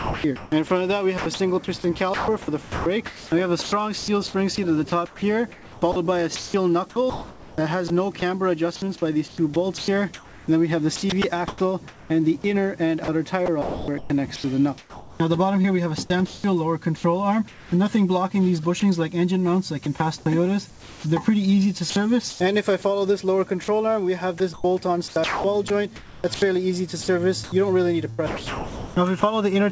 front here. And in front of that we have a single piston caliper for the front brakes. Now we have a strong steel spring seat at the top here followed by a steel knuckle that has no camber adjustment adjustments by these two bolts here. And then we have the CV axle and the inner and outer tie rods where it connects to the knuckle. Now the bottom here we have a stamped steel lower control arm with nothing blocking these bushings like engine mounts like in past Toyotas so they're pretty easy to service and if I follow this lower control arm we have this bolt-on style ball joint that's fairly easy to service you don't really need a press or anything. Now if we follow the inner